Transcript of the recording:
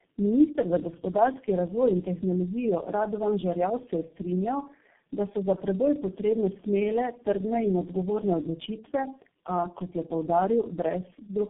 Minister za gospodarski razvoj in tehnologijo Radovan Žerjav se je strinjal, da so za preboj potrebne smele, trdne in odgovorne določitve, a, kot je poudaril, brez